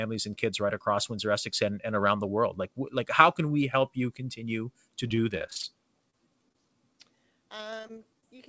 families and kids right across windsor essex and, and around the world like w- like how can we help you continue to do this um you